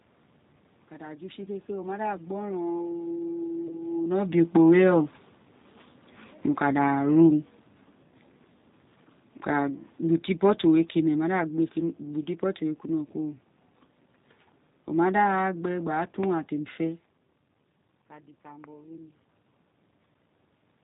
mo ka jutsi kékère oma de gboron ooooo ní obe ekpo we ren o mo ka da ru mo ka da gí ide potti we mo ma da gba kene o ma da gbé to ubo temí fé i mo ka dí ikanan bo we ní mo